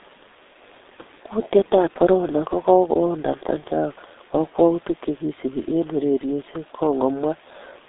Kuutietab Korona:Kokokoon Tanzania kokwautik che kisubi eng ureriosyek kongomwa